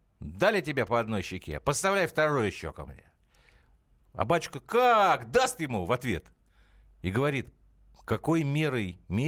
дали тебе по одной щеке, подставляй вторую еще ко мне. А батюшка как даст ему в ответ? И говорит, какой мерой